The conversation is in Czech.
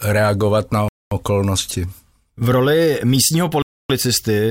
reagovat na okolnosti. V roli místního policisty